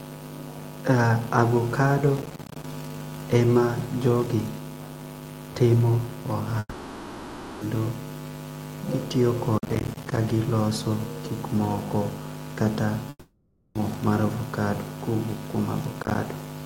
Avokado ema jogi timo ohande kendo gitiyo kode ka giloso gikmoko kata moo mar avokado.